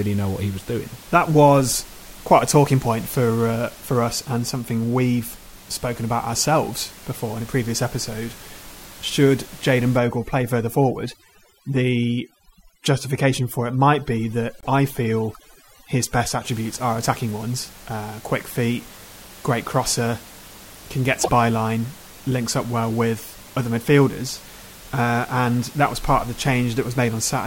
really know what he was doing. That was quite a talking point for uh, for us and something we've spoken about ourselves before in a previous episode. Should Jayden Bogle play further forward, the justification for it might be that I feel his best attributes are attacking ones. Uh, quick feet, great crosser, can get to byline, links up well with other midfielders. Uh, and that was part of the change that was made on